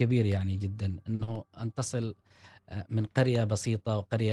كبير يعني جدا انه ان تصل آه، من قريه بسيطه وقريه